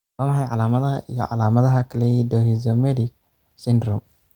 Waa maxay calaamadaha iyo calaamadaha Cleidorhizomelic syndrome?